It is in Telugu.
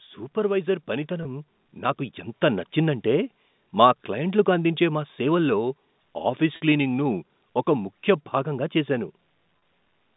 సూపర్వైజర్ పనితనం నాకు ఎంత నచ్చిందంటే, మా క్లెయింట్లకు అందించే మా సేవల్లో ఆఫీస్ క్లీనింగ్ను ఒక ముఖ్య భాగంగా చేసాను.